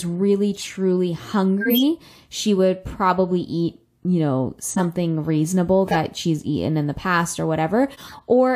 really, truly hungry, she would probably eat you know, something reasonable that she's eaten in the past or whatever? Or